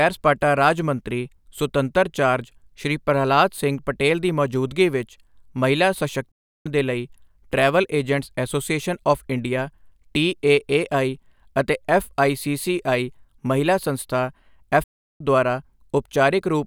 ਸਪਾਟਾ ਰਾਜ ਮੰਤਰੀ ਸੁਤੰਤਰ ਚਾਰਜ ਸ਼੍ਰੀ ਪ੍ਰਹਲਾਦ ਸਿੰਘ ਪਟੇਲ ਦੀ ਮੌਜੂਦਗੀ ਵਿੱਚ, ਮਹਿਲਾ ਸਸ਼ਕਤੀਕਰਣ ਦੇ ਲਈ travel agents association of India TAAI ਅਤੇ ਐੱਫ਼ਆਈਸੀਸੀਆਈ ਮਹਿਲਾ ਸੰਸਥਾ ਦੁਆਰਾ ਉਪਚਾਰਿਕ ਰੂਪ